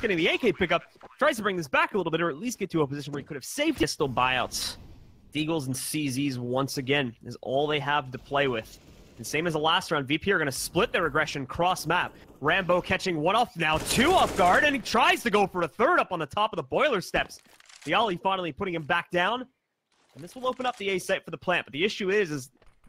getting the AK pickup, tries to bring this back a little bit, or at least get to a position where he could have saved it. Still buyouts. Deagles and CZs, once again, is all they have to play with. And same as the last round, VP are going to split their aggression cross-map. Rambo catching one off now, two off guard, and he tries to go for a third up on the top of the boiler steps. The byali finally putting him back down. And this will open up the A site for the plant, but the issue is, is